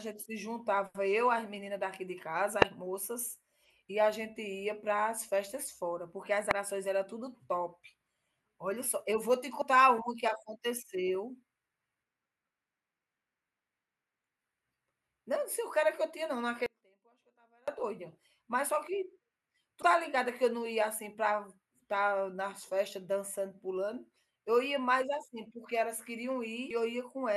gente se juntava, eu, as meninas daqui de casa, as moças, e a gente ia para as festas fora, porque as atrações era tudo top. Olha só, eu vou te contar uma que aconteceu. Não, não sei o cara que eu tinha, não, naquele doida. Mas só que tu tá ligada que eu não ia assim para estar nas festas dançando, pulando. Eu ia mais assim, porque elas queriam ir eu ia com